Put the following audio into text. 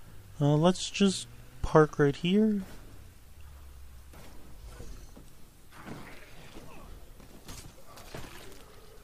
Uh, let's just park right here.